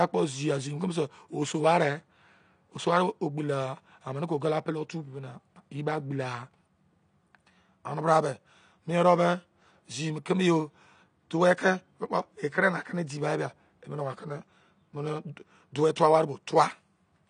ra kpo zi ya zi keme se o so ware ogbi la ha ane ke ogula otu be be na eye ba gbologha ane bra me miyo be zi mi keme yo duwoe ke ekere na keme di ya be emene na ke ne omene duwoe ware bo tuwa